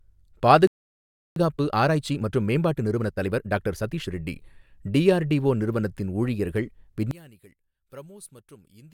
பாதுகாப்பு ஆராய்ச்சி மற்றும் மேம்பாட்டு நிறுவனத் தலைவர் டாக்டர் சதீஷ் ரெட்டி, டிஆர்டிஓ நிறுவனத்தின் ஊழியர்கள், விஞ்ஞானிகள், பிரமோஸ் மற்றும் இந்திய